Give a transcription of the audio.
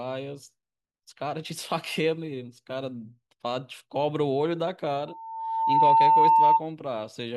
praia. Os, os caras te esfaqueiam mesmo. Os caras fa- te cobram o olho da cara em qualquer coisa que tu vai comprar, seja